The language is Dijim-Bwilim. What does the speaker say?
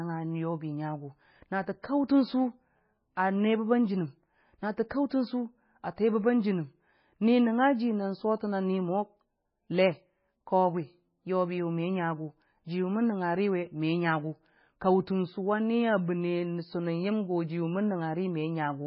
nəngngə yobi ngəgʊ nətə kəntənsʊ ə nebobə jənəm tə kəntən sʊ teebəbə jənəm ni nəngngə ji nəna sotana nimo le kəwe bwi yobiwe me ngəgʊ jiwe mən nəngəri we me ngagʊ kəntənsʊ ə niyə bəne sononyəm go jimən nəngənri me ngagʊ